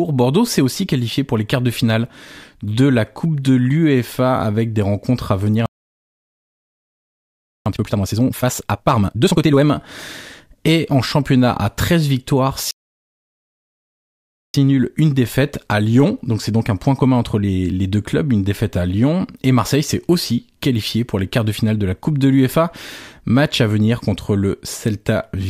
Bordeaux s'est aussi qualifié pour les quarts de finale de la Coupe de l'UEFA avec des rencontres à venir un petit peu plus tard dans la saison face à Parme. De son côté, l'OM et en championnat à 13 victoires, 6 nuls, une défaite à Lyon. Donc c'est donc un point commun entre les, deux clubs, une défaite à Lyon. Et Marseille s'est aussi qualifié pour les quarts de finale de la Coupe de l'UEFA. Match à venir contre le Celta